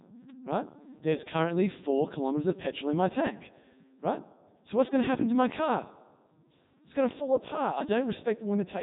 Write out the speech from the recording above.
right? There's currently four kilometers of petrol in my tank, right? So, what's going to happen to my car? It's going to fall apart. I don't respect the limitations.